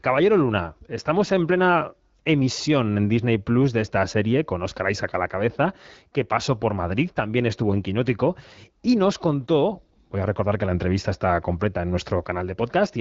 Caballero Luna. Estamos en plena emisión en Disney Plus de esta serie con Oscar Isaac a la cabeza, que pasó por Madrid, también estuvo en Quinótico y nos contó Voy a recordar que la entrevista está completa en nuestro canal de podcast y